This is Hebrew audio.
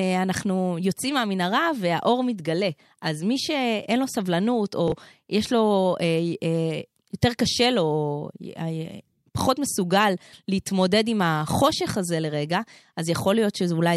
אנחנו יוצאים מהמנהרה והאור מתגלה. אז מי שאין לו סבלנות, או יש לו, אה, אה, יותר קשה לו, אה, פחות מסוגל להתמודד עם החושך הזה לרגע, אז יכול להיות שאולי